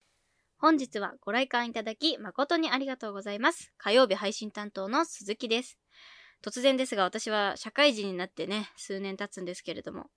本日はご来館いただき誠にありがとうございます。火曜日配信担当の鈴木です。突然ですが私は社会人になってね、数年経つんですけれども、